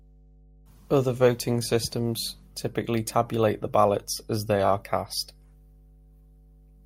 Other voting systems typically tabulate the ballots as they are cast.